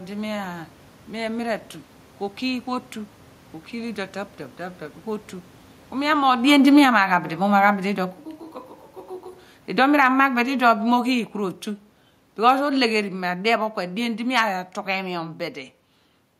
di mia mi ra tu ko kiil kue otu ko kiil iduo taphtaph taphtaph ku mi amoogh dien mi amaghan bidi mi amaghan bidi mo kukukoku kuko iduon mi ra magh bidi iduoph pho bin mo ghiil kurotu b/kos olegheri ma adien pho ku adien di mi atughemiom bidi